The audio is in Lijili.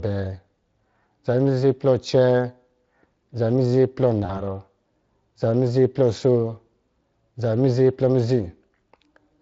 abɛɛ, zabɛ mizi plɔ acɛɛ, zabɛ mizi plɔ anarɔ, zabɛ mizi plɔ asoo, zabɛ mizi plɔ mizi,